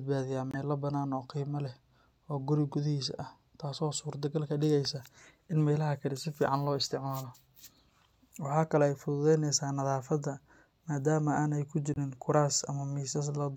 badbaadiyaa meel bannaan oo qiimo leh oo guri gudihiisa ah, taasoo suurtogal ka dhigaysa in meelaha kale si fiican loo isticmaalo. Waxa kale oo ay fududaynaysaa nadaafadda maadaama aanay jirin kuraas ama miisas lagu